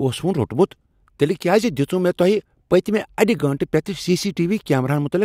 ٲسوٕ روٹمُت تِیلہِ کیازِ دِژوٕ تُۄہِہ مےٚ پٔتۍمِہ اَڈِ گٲنٹہٕ پیٹھ سی، سی، ٹی، وی کیمراہن متلق